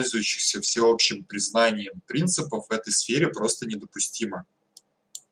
пользующихся всеобщим признанием принципов в этой сфере просто недопустимо.